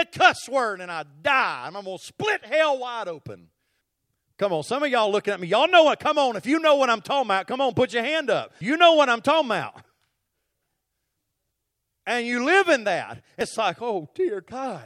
a cuss word and I die, and I'm gonna split hell wide open. Come on, some of y'all looking at me. Y'all know what? Come on, if you know what I'm talking about, come on, put your hand up. You know what I'm talking about. And you live in that. it's like, oh, dear God.